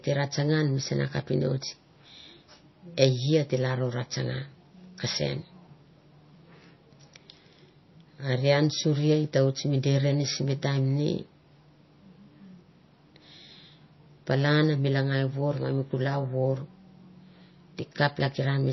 te ra tsanga ian misana kapinots e ia a te lalro ra tsanga, kasen are an suri e ta oit na deri simi taim ni, palan mi langai vour ma mi kulau vour di kap hakiran